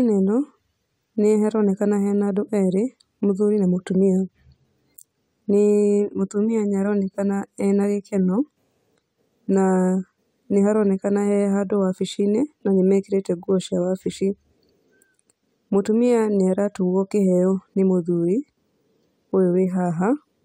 ĩno nĩ haronekana hena andũ erĩ, mũthuri na mũtumia. Mutumia nĩ aronekana ena gĩkeno na nĩharonekana he handũ wabici-inĩ na nĩ mekĩrĩte nguo cia wabici. Mũtumia nĩaratugwo kĩheo nĩ mũthuri ũyũ wĩ haha,